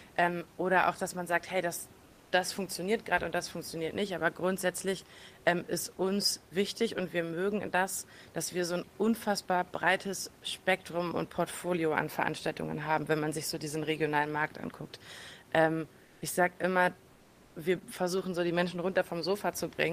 Ähm, oder auch, dass man sagt, hey, das, das funktioniert gerade und das funktioniert nicht. Aber grundsätzlich ähm, ist uns wichtig und wir mögen das, dass wir so ein unfassbar breites Spektrum und Portfolio an Veranstaltungen haben, wenn man sich so diesen regionalen Markt anguckt. Ähm, ich sag immer, wir versuchen so die Menschen runter vom Sofa zu bringen